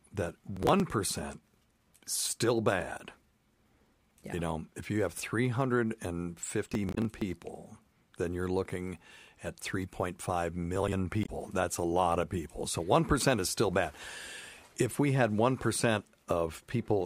that 1% still bad. Yeah. You know, if you have 350 million people, then you're looking at 3.5 million people. That's a lot of people. So 1% is still bad. If we had 1% of people